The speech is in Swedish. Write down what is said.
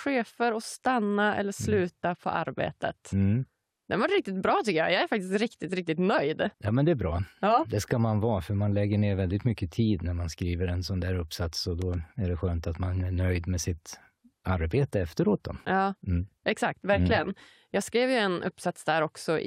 chefer att stanna eller mm. sluta mm. på arbetet. Mm. Den var riktigt bra tycker jag. Jag är faktiskt riktigt, riktigt nöjd. Ja, men det är bra. Ja. Det ska man vara, för man lägger ner väldigt mycket tid när man skriver en sån där uppsats och då är det skönt att man är nöjd med sitt arbete efteråt. Då. Ja, mm. exakt. Mm. Verkligen. Mm. Jag skrev ju en uppsats där också